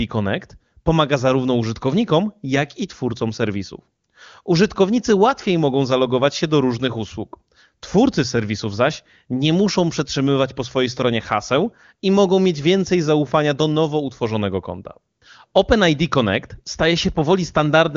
Connect pomaga zarówno użytkownikom, jak i twórcom serwisów. Użytkownicy łatwiej mogą zalogować się do różnych usług. Twórcy serwisów zaś nie muszą przetrzymywać po swojej stronie haseł i mogą mieć więcej zaufania do nowo utworzonego konta. OpenID Connect staje się powoli standardem